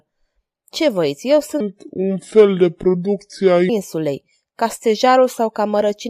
Ce voiți, eu sunt un fel de producție a insulei, ca stejarul sau ca mărăcinii